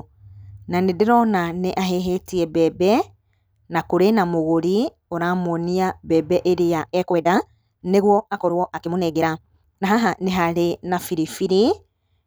Na nĩ ndĩrona nĩ ahĩhĩtie mbembe, na kũrĩ na mũgũri ũramuonia mbembe ĩrĩa ekwenda, nĩguo akorwo akĩmũnengera. Na haha nĩharĩ na biribiri,